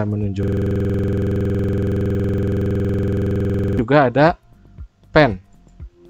menunjuk juga ada pen,